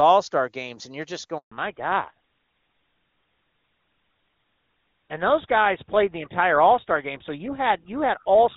All Star games and you're just going, my God. And those guys played the entire All Star game, so you had you had All